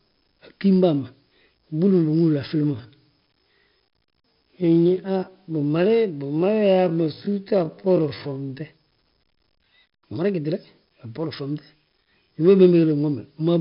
a bgím bâa ma, blúfli binhúfli a ffil ma, ñe he bimada yaa sirtu a bboorin ffomte. Wi mada gitile a bboorin ffomte, wi ma bembegele womi wi maa wi